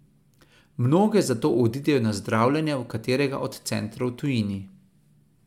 Mnoge zato odidejo na zdravljenje v katerega od centrov v tujini.